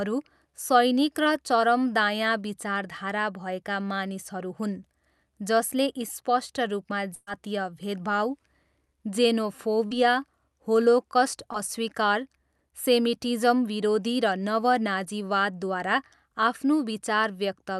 'सैनिक र चरम दायाँ विचारधारा भएका मानिसहरू हुन् जसले स्पष्ट रूपमा जातीय भेदभाव, जेनोफोबिया, होलोकस्ट अस्वीकार, सेमिटिज्म विरोधी र नव नाजीवादद्वारा आफ्नो विचार व्यक्त